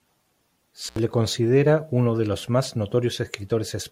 Se le considera uno de los más notorios escritores